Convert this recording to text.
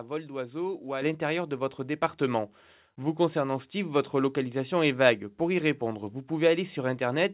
vol d'oiseau ou à l'intérieur de votre département. Vous concernant Steve, votre localisation est vague. Pour y répondre, vous pouvez aller sur Internet